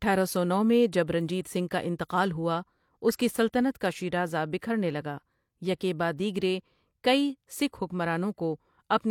اٹھارہ سو نو میں جب رنجیت سنگھ کا انتقال ہوا اس کی سلطنت کا شیرازہ بکھرنے لگا یکے بعد دیگرے کئی سکھ حکمرانوں کو اپنی